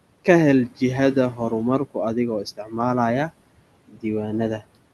Ka hel jihada horumarka adiga oo isticmaalaya diiwaanada.